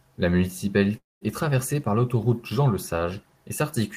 La municipalité est traversée par l'autoroute Jean-Lesage et s'articule